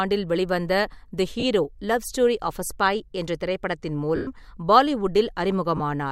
ஆண்டில் வெளிவந்த the hero: love story of a spy என்ற திரைப்படத்தின் மூலம் பாலிவுட்டில் அறிமுகமானார்.